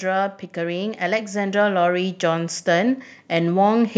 Pickering Alexander Laurie Johnston and Wong